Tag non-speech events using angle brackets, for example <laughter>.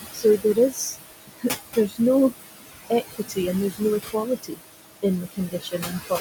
so there is <laughs> there's no equity and there's no equality in the condition,